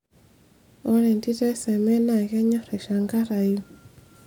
wore entito eseme naa kenyor aishangarayu